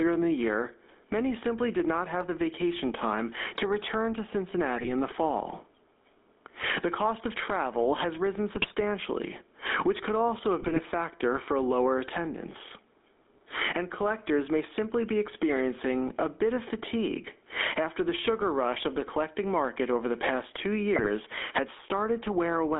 in the year, Many simply did not have the vacation time to return to Cincinnati in the fall. The cost of travel has risen substantially, which could also have been a factor for a lower attendance. And collectors may simply be experiencing a bit of fatigue after the sugar rush of the collecting market over the past two years had started to wear